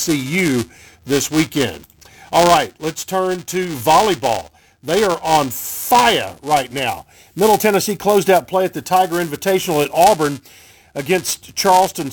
see you this weekend. All right, let's turn to volleyball. They are on fire right now. Middle Tennessee closed out play at the Tiger Invitational at Auburn against Charleston